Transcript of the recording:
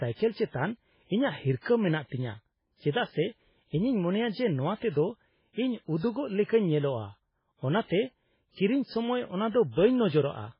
Cycle ᱪᱮᱛᱟᱱ ᱤᱧᱟᱹᱜ ᱦᱤᱨᱠᱷᱟᱹ ᱢᱮᱱᱟᱜ ᱛᱤᱧᱟᱹ ᱪᱮᱫᱟᱜ ᱥᱮ ᱤᱧᱤᱧ ᱢᱚᱱᱮᱭᱟ ᱡᱮ ᱱᱚᱶᱟ ᱛᱮᱫᱚ ᱤᱧ ᱩᱫᱩᱜᱚᱜ ᱞᱮᱠᱟᱧ ᱧᱮᱞᱚᱜᱼᱟ, ᱚᱱᱟᱛᱮ ᱠᱤᱨᱤᱧ ᱥᱚᱢᱚᱭ ᱚᱱᱟᱫᱚ ᱵᱟᱹᱧ ᱱᱚᱡᱚᱨᱟᱜᱼᱟ ᱾